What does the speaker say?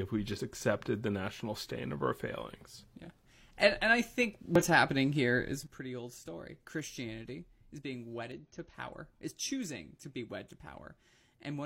if we just accepted the national stain of our failings? Yeah. And, and I think what's happening here is a pretty old story. Christianity is being wedded to power, is choosing to be wed to power and one